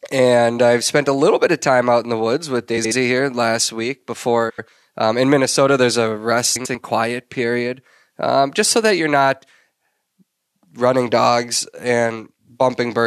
And I've spent a little bit of time out in the woods with Daisy here last week before. Um, in Minnesota, there's a resting, quiet period, um, just so that you're not running dogs and bumping